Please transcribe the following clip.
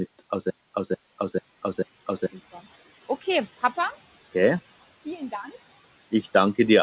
mit aus Super. Okay, Papa. Okay. Vielen Dank. Ich danke dir